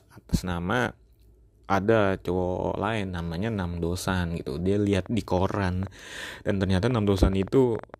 atas nama ada cowok lain namanya Nam Dosan gitu dia lihat di koran dan ternyata Nam Dosan itu